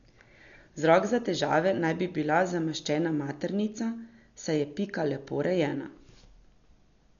Vzrok za težave naj bi bila zamaščena maternica, saj je Pika lepo rejena.